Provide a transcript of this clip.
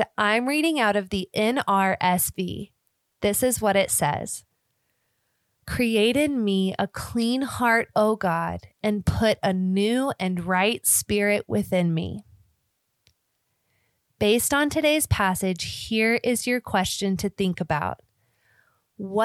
I'm reading out of the NRSV. This is what it says Create in me a clean heart, O God, and put a new and right spirit within me. Based on today's passage, here is your question to think about. What